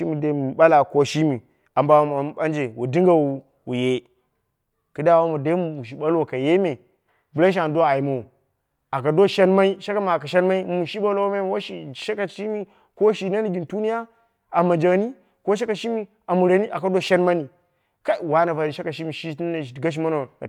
shimi dai mɨn ɓala ko shimi ambo ambo mɨ ɓanje wu dingewa wu ye kidda wom dai wun bəlwo ka yieme mondin shang an do aimowo aka do shenmai shakam aka shen mai mum shi ɓalwo me woi shi shakai shimi ko shi ta nene gɨn tuninya ko a manjeni, ko shaka shimi a mureni aka do shenmani, kai wane pa shaka shimi shi gashimono na